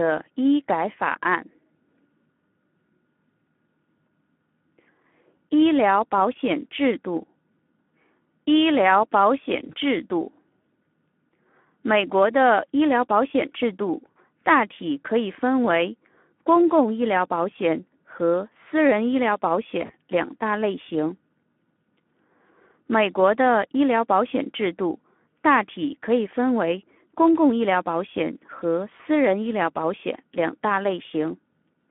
的医改法案，医疗保险制度，医疗保险制度，美国的医疗保险制度大体可以分为。公共医疗保险和私人医疗保险两大类型。美国的医疗保险制度大体可以分为公共医疗保险和私人医疗保险两大类型。